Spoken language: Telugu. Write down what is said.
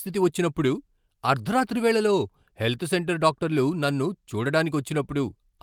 పరిస్థితి వచ్చినప్పుడు అర్ధరాత్రి వేళలో హెల్త్ సెంటర్ డాక్టర్లు నన్ను చూడడానికొచ్చినప్పుడు